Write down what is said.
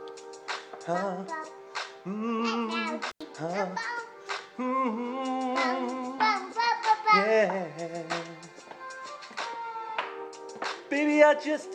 Mm-hmm. Mm-hmm. Yeah. Baby, I just